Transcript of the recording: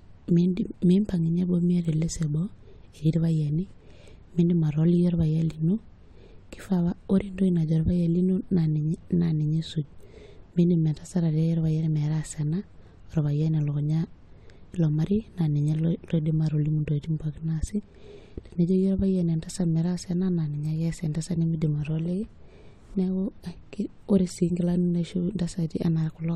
mipang nye boo miata eleso eboo teneti irpayiani mimdim atooliki orpayian lino mindim entasat atiaki orpayian maidim ataasa ena orpayian elukunya nemeidim nejoki orpayianbmetaasa ena na ninye ake ias entasat nimidim atooliki ore si nkilani naishop ntasati anaa kulo